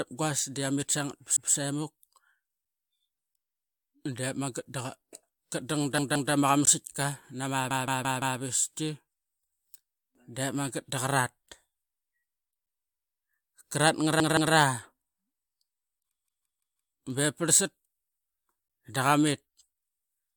dapguas dia mit sangat ba semuk dep magat da qat dang dama qama sitka nam aviski, dep magat daqarat ama nat kratngara-be parlsat da qamit